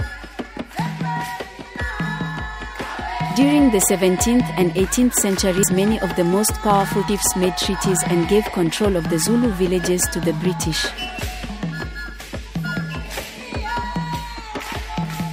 During the 17th and 18th centuries many of the most powerful chiefs made treaties and gave control of the Zulu villages to the British.